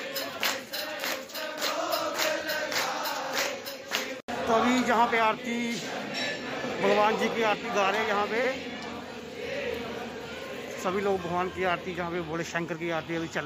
तो अभी जहाँ पे आरती भगवान जी की आरती गा रहे हैं यहाँ पे सभी लोग भगवान की आरती जहाँ पे भोले शंकर की आरती अभी चल